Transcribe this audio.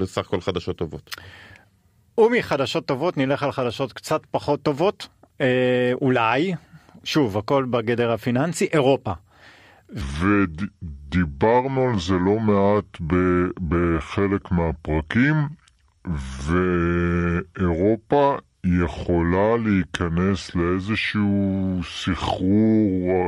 סך הכל חדשות טובות. ומחדשות טובות נלך על חדשות קצת פחות טובות, אה, אולי, שוב, הכל בגדר הפיננסי, אירופה. ודיברנו על זה לא מעט בחלק מהפרקים, ואירופה יכולה להיכנס לאיזשהו סחרור